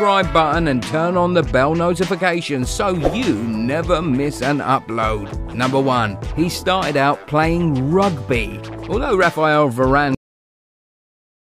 subscribe button and turn on the bell notification so you never miss an upload. Number 1. He started out playing rugby. Although Raphael Varane